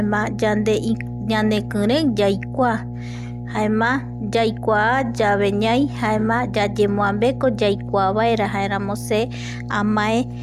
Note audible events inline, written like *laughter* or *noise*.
jaema yande *hesitation* ñanekirei yaikua jaema yaikuayave ñai jaema yayemboambeko yaikua vaera jaeramo se amae